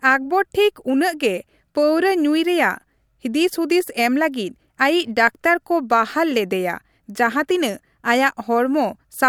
ᱟᱠᱵᱚᱨ ᱴᱷᱤᱠ ᱩᱱᱟᱹᱜ ᱜᱮ ᱯᱟᱹᱣᱨᱟᱹ ᱧᱩᱭ ᱨᱮᱭᱟᱜ ᱫᱤᱥᱦᱩᱫᱤᱥ ᱮᱢ ᱞᱟᱹᱜᱤᱫ ᱟᱭᱤᱡ ᱰᱟᱠᱛᱚᱨ ᱠᱚ ᱵᱟᱦᱟᱞ ᱞᱮᱫᱮᱭᱟ ᱡᱟᱸᱦᱟ ᱛᱤᱱᱟᱹᱜ ᱟᱭᱟᱜ ᱦᱚᱲᱢᱚ